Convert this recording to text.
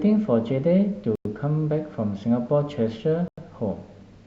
waiting for Jayde to come back from Singapore Cheshire Home